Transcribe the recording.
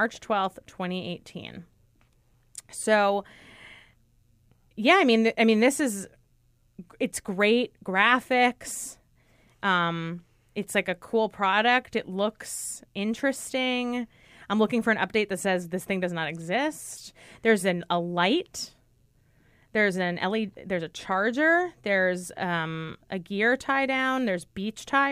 March 12th, 2018. So yeah, I mean I mean this is it's great graphics. Um it's like a cool product. It looks interesting. I'm looking for an update that says this thing does not exist. There's an a light. There's an LED. There's a charger. There's um, a gear tie down. There's beach